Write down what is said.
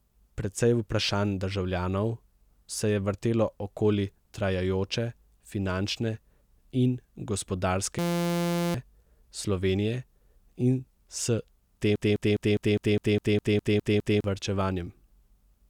Precej vprašanj državljanov se je vrtelo okoli trajajoče finančne in gospodarske Slovenije in s tem varčevanjem.